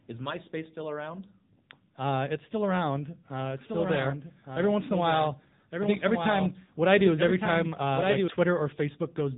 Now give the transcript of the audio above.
Is MySpace still around? Uh, it's still around. Uh, it's still there. Every once in a while, I think every time what I do is every time uh, like Twitter or Facebook goes